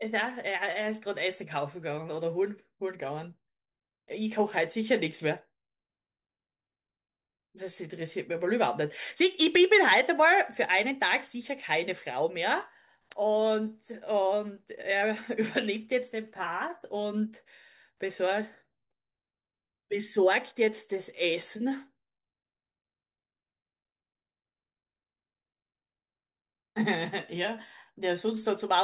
äh, na, er, er ist gerade Essen kaufen gegangen oder holen, holen gegangen. Ich koche halt sicher nichts mehr. Das interessiert mich aber überhaupt nicht. Sieh, ich bin bin heute mal für einen Tag sicher keine Frau mehr. Und, und er übernimmt jetzt den Part und besor besorgt jetzt das Essen. Ja, der sonst so zum, Au